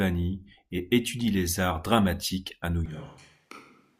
et étudie les arts dramatiques à New York.